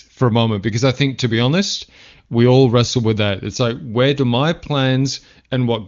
for a moment, because I think, to be honest, we all wrestle with that. It's like, where do my plans and what